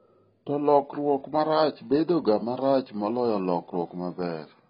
to lokruok marach bedo ga marach moloyo lokruok maber